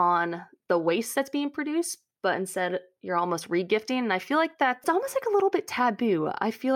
on the waste that's being produced, but instead you're almost regifting. And I feel like that's almost like a little bit taboo. I feel